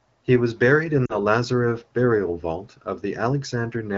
He was buried in Lazarev burial-vault of the Alexander